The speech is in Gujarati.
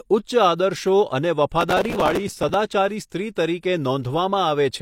ઉચ્ચ આદર્શો અને વફાદારીવાળી સદાચારી સ્ત્રી તરીકે નોંધવામાં આવે